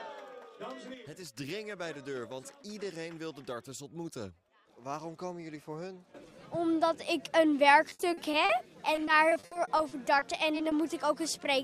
0. Het is dringen bij de deur, want iedereen wil de darters ontmoeten. Waarom komen jullie voor hun? Omdat ik een werkstuk heb en daarvoor over darten. En dan moet ik ook een spreekbeurt voor maken. En dan wil ik graag eh,